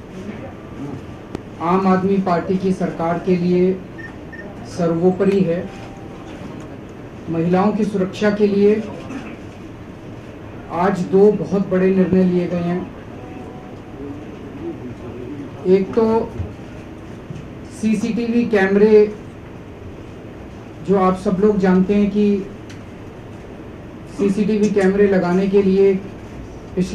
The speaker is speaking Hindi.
आम आदमी पार्टी की सरकार के लिए सर्वोपरि है महिलाओं की सुरक्षा के लिए आज दो बहुत बड़े निर्णय लिए गए हैं एक तो सीसीटीवी कैमरे जो आप सब लोग जानते हैं कि सीसीटीवी कैमरे लगाने के लिए पिछले